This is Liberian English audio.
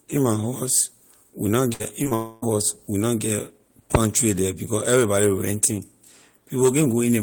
In my house we na get in my house we na get pantry because everybody renting people can’t go in ley